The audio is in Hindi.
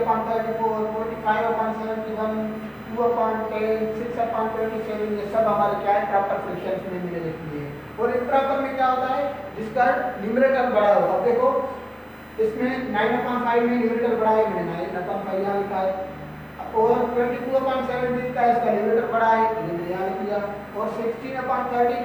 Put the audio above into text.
thirty four forty five seventy one two upon ten six twenty seven ये सब हमारे क्या है प्रॉपर फ्रिक्शन में मैंने लिख दिए और इम्प्रॉपर में क्या होता है जिसका न्यूमिनेटर बड़ा होगा देखो इसमें 9 अपॉन 5 में न्यूमरेटर बड़ा है मैंने 9 अपॉन 5 यहां लिखा है और 22 टू अपॉन सेवन का इसका न्यूमरेटर बड़ा है मैंने यहां लिख दिया और 16 अपॉन 13